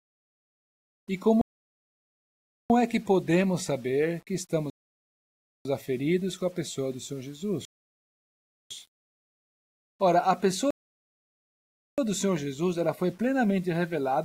E como é que podemos saber que estamos aferidos com a pessoa do Senhor Jesus? Ora, a pessoa do Senhor Jesus ela foi plenamente revelada